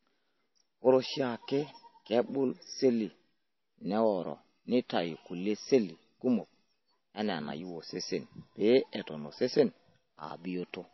Ore oshiake, kebulu seli, neoro, neitayu kulie seli kumok anaa enayieu osesen pee eton osesen aa bioto.